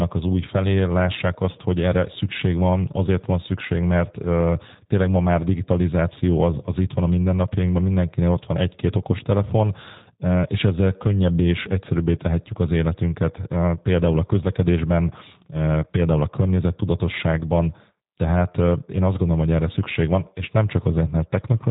az új felé, lássák azt, hogy erre szükség van, azért van szükség, mert tényleg ma már digitalizáció az, az itt van a mindennapjainkban, mindenkinél ott van egy-két okostelefon, és ezzel könnyebbé és egyszerűbbé tehetjük az életünket, például a közlekedésben, például a környezettudatosságban, tehát én azt gondolom, hogy erre szükség van, és nem csak azért, mert technokrata